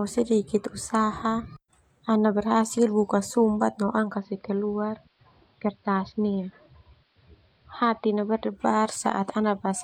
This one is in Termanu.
sedikit usaha, ana berhasil buka sumbat no ana kasih keluar kertas nia, hati na berdebar saat ana